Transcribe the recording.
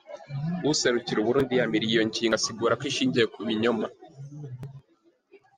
Uwuserukira u Burundi yiyamirije iyo ngingo asigura ko ishingiye ku binyoma.